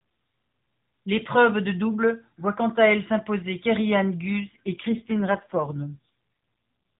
L'épreuve de double voit quant à elle s'imposer Kerry-Anne Guse et Kristine Radford.